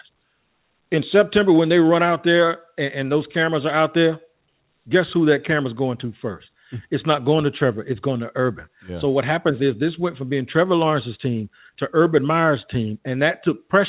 in September when they run out there and, and those cameras are out there, guess who that camera's going to first? Hmm. it's not going to Trevor, it's going to Urban. Yeah. So what happens is this went from being Trevor Lawrence's team to Urban Meyer's team, and that took pressure